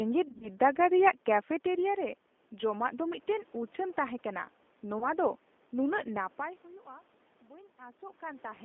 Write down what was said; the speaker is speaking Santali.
ᱡᱮᱜᱮᱫ ᱵᱤᱨᱫᱟᱹᱜᱟᱲ ᱨᱮᱭᱟᱜ ᱠᱮᱯᱷᱮᱴᱟᱨᱤᱭᱟ ᱨᱮ ᱡᱚᱢᱟᱜ ᱫᱚ ᱢᱤᱫᱴᱟᱝ ᱩᱪᱷᱟᱹᱱ ᱛᱟᱦᱮᱸ ᱠᱟᱱᱟ ᱾ ᱱᱚᱶᱟ ᱫᱚ ᱱᱩᱱᱟᱹᱜ ᱱᱟᱯᱟᱭ ᱦᱩᱭᱩᱜᱼᱟ ᱵᱟᱹᱧ ᱟᱸᱥᱚᱜ ᱠᱟᱱ ᱛᱟᱦᱮᱸᱫ